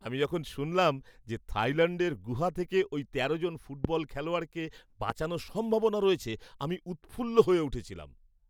আমি যখন শুনলাম যে থাইল্যাণ্ডের গুহা থেকে ওই ১৩ জন ফুটবল খেলোয়াড়কে বাঁচানোর সম্ভাবনা রয়েছে আমি উৎফুল্ল হয়ে উঠেছিলাম।